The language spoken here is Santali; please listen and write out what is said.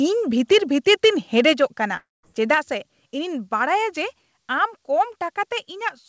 ᱤᱧ ᱵᱷᱤᱛᱤᱨ ᱵᱷᱤᱛᱤᱨ ᱛᱮᱧ ᱦᱮᱰᱮᱡᱚᱜ ᱠᱟᱱᱟ ᱪᱮᱫᱟᱜ ᱥᱮ ᱤᱧᱤᱧ ᱵᱟᱰᱟᱭᱟ ᱡᱮ ᱟᱢ ᱠᱚᱢ ᱴᱟᱠᱟᱛᱮ ᱤᱧᱟᱜ